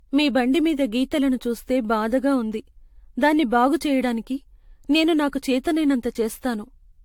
మీ బండి మీద గీతలను చూస్తే బాధగా ఉంది, దాన్ని బాగు చెయ్యడానికి నేను నాకు చేతనైనంత చేస్తాను.